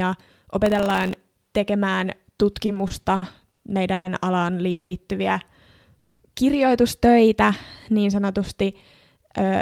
opetellaan tekemään tutkimusta meidän alaan liittyviä kirjoitustöitä niin sanotusti. Ö,